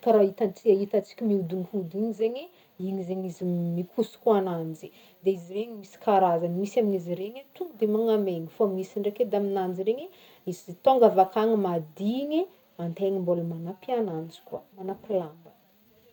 karaha itantse- itantsika miodonkodina igny zaigny e, igny zaigny izy mikosoko agnanjy, de izy regny misy karazany misy amin'izy iregny e tonga de magnamaigny fô misy ndraiky edy amignanjy regny e, izy tônga avy akany madigny, antegna mbôla manapy agnanjy koa, manapy lamba.